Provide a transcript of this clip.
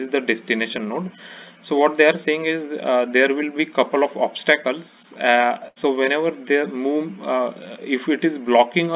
is the destination node so what they are saying is uh, there will be couple of obstacles uh, so whenever they move uh, if it is blocking